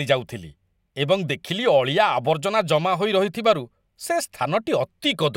ଯାଉଥିଲି ଏବଂ ଦେଖିଲି ଅଳିଆ ଆବର୍ଜନା ଜମା ହୋଇ ରହିଥିବାରୁ ସେ ସ୍ଥାନଟି ଅତି